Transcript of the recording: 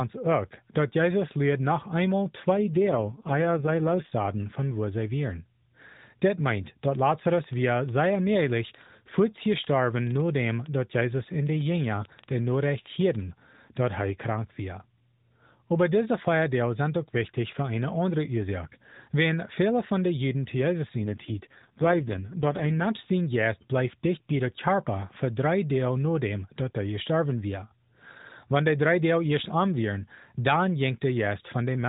uns auch, dass Jesus lehrt noch einmal zwei Deo, eier sei Laussaden, von wo sie wären. Dit meint dort Lazarus via sei ermählich, fürs hier starven nur dem, dort Jesus in de Jünger der nur recht hirden, dort hei krank war. Aber diese Feiertage sind auch wichtig für eine andere Ursache. Wenn viele von den Juden zu Jesus ihnen Zeit bleiben, dort ein Mensch sein jetzt bleibt dicht bei der Körper für drei Deo nur dem, dort er gestorben wir. Wenn die drei Deo erst am wären, dann jenkt der jetzt von dem